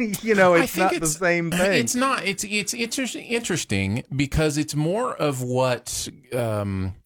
you know, it's not it's, the same uh, thing. It's not. It's it's inter- interesting because it's more of what um,